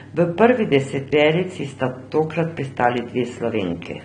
V prvi deseterici sta tokrat pristali dve Slovenki.